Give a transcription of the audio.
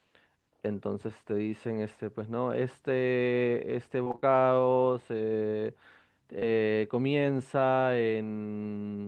Entonces te dicen, este, pues no, este, este bocado se eh, comienza en,